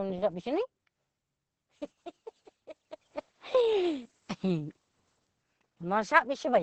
ni yavii chini ajin maxhavixi vaya.